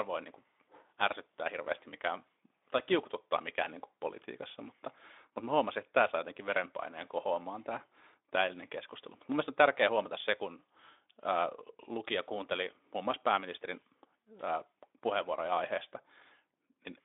harvoin niin kuin ärsyttää hirveästi mikään, tai kiukututtaa mikään niin kuin politiikassa, mutta, mutta mä huomasin, että tämä saa jotenkin verenpaineen kohoamaan tämä, tämä eilinen keskustelu. Mun mielestä on tärkeää huomata se, kun ää, lukija kuunteli muun muassa pääministerin puheenvuoroja aiheesta, niin